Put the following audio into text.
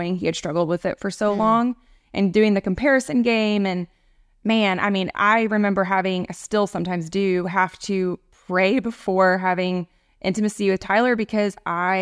he had struggled with it for so mm long and doing the comparison game. And man, I mean, I remember having, I still sometimes do, have to pray before having intimacy with Tyler because I